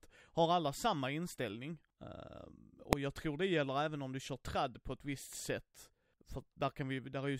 har alla samma inställning, eh, och jag tror det gäller även om du kör tradd på ett visst sätt, för där kan vi, där är ju